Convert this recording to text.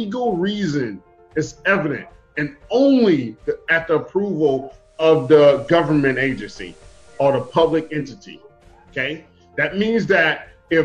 legal reason is evident and only at the approval of the government agency or the public entity. Okay? That means that if